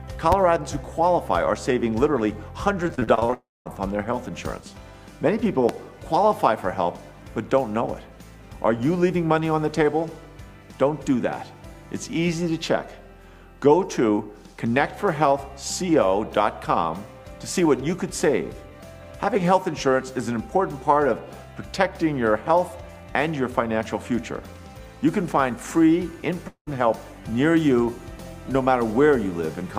Coloradans who qualify are saving literally hundreds of dollars month on their health insurance. Many people qualify for help but don't know it. Are you leaving money on the table? Don't do that. It's easy to check. Go to connectforhealthco.com to see what you could save. Having health insurance is an important part of protecting your health and your financial future. You can find free in person help near you no matter where you live in